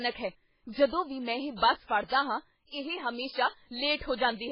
ਹੈ! ਜਦੋਂ ਵੀ ਮੈਂ ਇਹ ਬੱਸ ਫੜਦਾ ਹਾਂ, ਇਹ ਹਮੇਸ਼ਾ ਲੇਟ ਹੋ ਜਾਂਦੀ